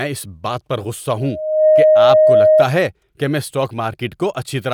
اس بات پر غصہ ہوں کہ آپ کو لگتا ہے کہ میں اسٹاک مارکیٹ کو اچھی طرح